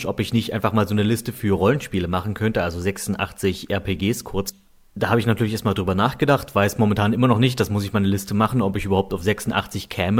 ob ich nicht einfach mal so eine Liste für Rollenspiele machen könnte, also 86 RPGs kurz da habe ich natürlich erstmal drüber nachgedacht, weiß momentan immer noch nicht, das muss ich meine Liste machen, ob ich überhaupt auf 86 käme,